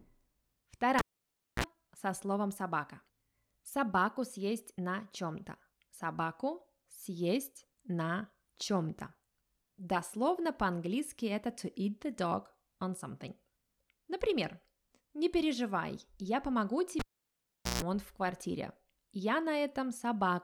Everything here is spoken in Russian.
Вторая со словом «собака». Собаку съесть на чем-то. Собаку съесть на чем-то. Дословно по-английски это to eat the dog on something. Например, не переживай, я помогу тебе ремонт в квартире. Я на этом собаку